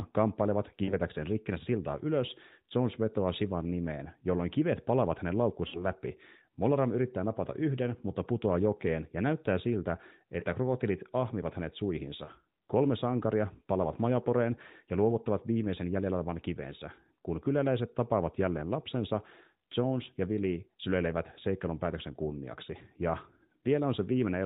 kamppailevat kiivetäkseen rikkinässä siltaa ylös, Jones vetoaa Sivan nimeen, jolloin kivet palavat hänen laukkuunsa läpi. Molaram yrittää napata yhden, mutta putoaa jokeen ja näyttää siltä, että krokotilit ahmivat hänet suihinsa. Kolme sankaria palavat majaporeen ja luovuttavat viimeisen jäljellä olevan kivensä. Kun kyläläiset tapaavat jälleen lapsensa, Jones ja Vili syleilevät seikkailun päätöksen kunniaksi. Ja vielä on se viimeinen